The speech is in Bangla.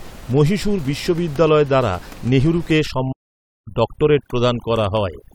মহীশূর বিশ্ববিদ্যালয় দ্বারা নেহেরুকে সম্মানসূচক ডক্টরেট প্রদান করা হয়।